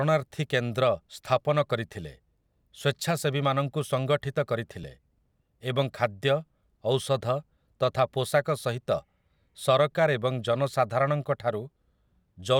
ଶରଣାର୍ଥୀ କେନ୍ଦ୍ର ସ୍ଥାପନ କରିଥିଲେ, ସ୍ୱେଚ୍ଛାସେବୀମାନଙ୍କୁ ସଙ୍ଗଠିତ କରିଥିଲେ ଏବଂ ଖାଦ୍ୟ, ଔଷଧ ତଥା ପୋଷାକ ସହିତ ସରକାର ଏବଂ ଜନସାଧାରଣଙ୍କ ଠାରୁ